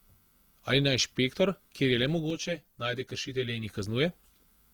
Ali naj inšpektor, kjer je le mogoče, najde kršitelje in jih kaznuje?